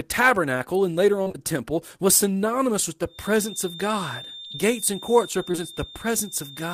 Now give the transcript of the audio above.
tabernacle and later on the temple, was synonymous with the presence of God. Gates and courts represents the presence of God.